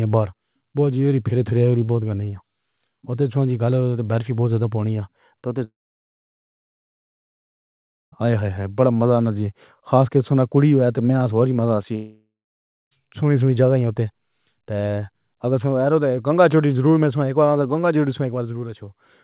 بار بہت ہو رہی ہو رہی بہت چیز۔ اوہ تاں جی گل اے کہ بہت زیادہ پانی اے تاں اے۔ وڈا مزا جی۔ خاص کر سنن کڑی اے تاں میں بہت ہی مزا نال سنیے سنیے تھاںواں ہوندے تے اگر صبح گنگا چوٹی ضرور وچوں گنگا چوٹی اک واری ضرور چھو۔